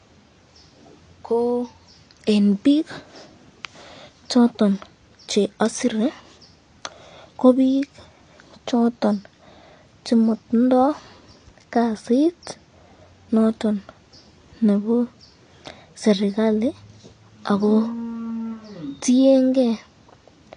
,ko eng bik choton che asire ko bik choton che matindo kasit nondon nebo serikalit ako tienke